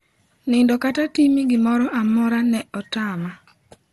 "Nindo kata timi gimoro amora ne otama.